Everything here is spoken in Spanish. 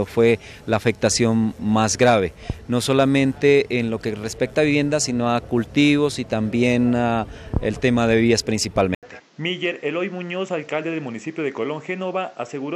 fue la afectación más grave, no solamente en lo que respecta a viviendas, sino a cultivos y también el tema de vías principalmente. Miller Eloy Muñoz, alcalde del municipio de Colón, Genova, aseguró